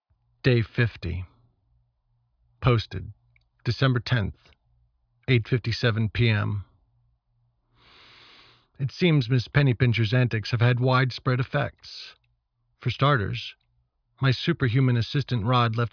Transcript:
Day 50. Posted December 10th, 8:57 p.m. It seems Miss Pennypincher's antics have had widespread effects. For starters, my superhuman assistant Rod left